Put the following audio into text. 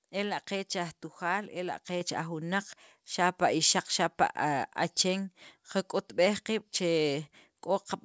ela' qeech aj tujaal, ela' qeech aj wunaq, xapa' ixaq xapa' achen, qak'utb'ej qiib' che k'o